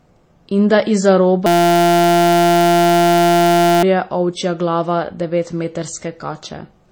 In da izza roba morje ovčja glava devetmetrske kače.